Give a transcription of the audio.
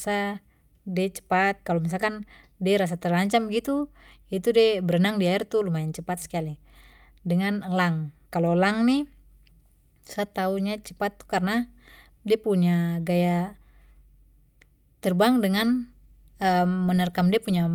sa de cepat. Kalo misalkan de rasa terancam begitu itu de berenang di air tu lumayan cepat skali. Dengan elang. Kalau elang ni sa tahunya cepat tu karna de punya gaya terbang dengan menerkam de punya